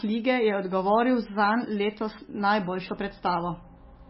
lige je odgovoril z zanj letos najboljšo predstavo.